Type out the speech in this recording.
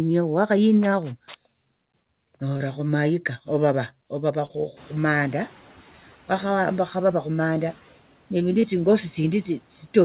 wakhahiniakhu nora khumahika ovava ovava khumanda wakha wakhavava khumanda evindu tsingosi tsindi tsitonyirekhu